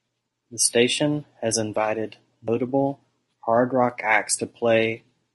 The station has invited notable hard rock acts to play